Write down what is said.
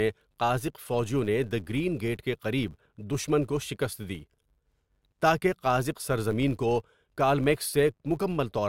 قازق فوجیوں نے Dzungarian gate کے قریب دشمن کو شکست دی تاکہ قازق سرزمین کو کالمیکس سے مکمل طور